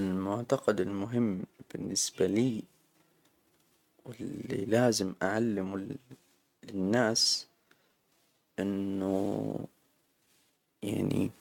المعتقد المهم بالنسبة لي واللي لازم أعلمه للناس أنو يعني،